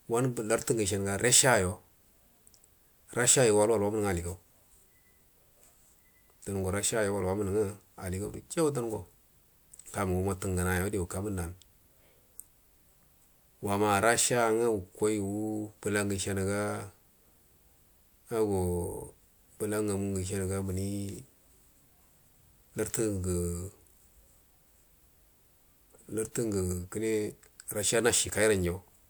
wianu lartu ugu ishanuga rashayo rasha yo wanu waj wamunu uga aligan dango rasha yo wal wamunu nga aligauru jau dango kamuningu wumatu ngərayo di waka nunnan wama rasha nga wukoi wuu bəlangə ishannga ago bəta ugamu ugu ishanuga muni lartu nga-lartu ngu kune rasha nashi kairan jima.